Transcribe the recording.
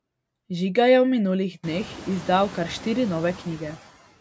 Žiga je v minulih dneh izdal kar štiri nove knjige.